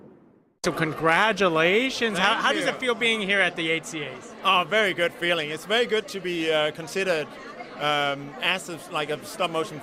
So congratulations. How, how, does it feel being here at the HCAs? Oh, very good feeling. It's very good to be uh, considered um, as a, like a stop motion